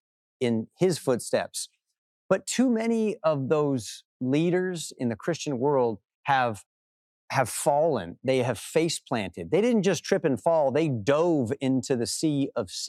in his footsteps. But too many of those leaders in the Christian world have have fallen. They have face planted. They didn't just trip and fall, they dove into the sea of